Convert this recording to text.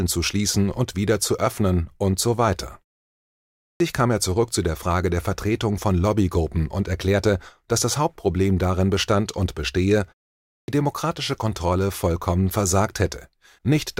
zu schließen und wieder zu öffnen und so weiter. Schließlich kam er zurück zu der Frage der Vertretung von Lobbygruppen und erklärte, dass das Hauptproblem darin bestand und bestehe, demokratische Kontrolle vollkommen versagt hätte, nicht